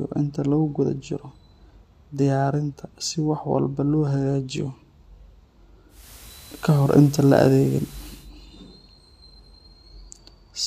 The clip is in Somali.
inte lagu kutha jiroh deyainta si waxwalbo lo hagajiyoh kahor inti la adegen